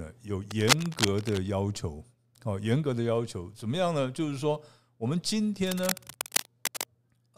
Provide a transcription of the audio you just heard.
呢有严格的要求，哦，严格的要求怎么样呢？就是说，我们今天呢，